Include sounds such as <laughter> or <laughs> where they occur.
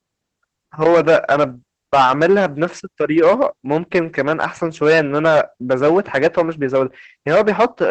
<laughs> هو ده انا بعملها بنفس الطريقه ممكن كمان احسن شويه ان انا بزود حاجات هو مش بيزود يعني هو بيحط